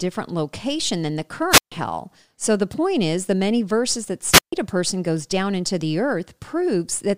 different location than the current hell. So the point is, the many verses that state a person goes down into the earth proves that